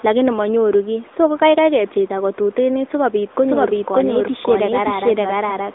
laini manyoru gi so kaikai kepcheita kotutiginit sikonyor konetisiet nekararan kabisa